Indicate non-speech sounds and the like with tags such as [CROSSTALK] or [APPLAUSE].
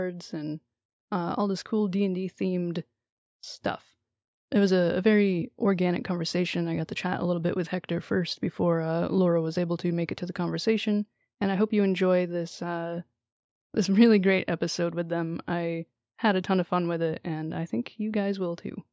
cards and uh, all this cool D and D themed stuff. It was a, a, very organic conversation. I got to chat a little bit with Hector first before uh, Laura was able to make it to the conversation, and I hope you enjoy this uh, this [LAUGHS] really great episode with them. I had a ton of fun with it, and I think you guys will too.